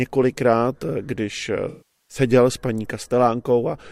několikrát, když seděl s paní Kastelánkou a